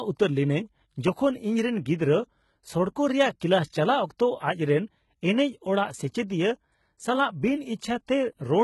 ᱩᱛᱟᱹᱨ ᱞᱤᱱᱟᱹᱧ ᱡᱚᱠᱷᱚᱱ, ᱤᱧᱨᱮᱱ ᱜᱤᱫᱽᱨᱟᱹ ᱥᱚᱲᱠᱚ ᱨᱮᱭᱟᱜ ᱠᱞᱟᱥ ᱪᱟᱞᱟᱜ ᱚᱠᱛᱚ ᱟᱡ ᱨᱮᱱ ᱮᱱᱮᱡ ᱚᱲᱟᱜ ᱥᱮᱪᱮᱫᱤᱭᱟᱹ ᱥᱟᱞᱟᱜ ᱵᱤᱱ ᱤᱪᱪᱷᱟᱹ ᱛᱮᱭ ᱨᱚᱲ